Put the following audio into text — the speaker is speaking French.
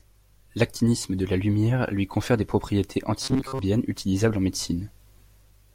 L'actinisme de la lumière lui confère des propriétés antimicrobiennes utilisables en médecine.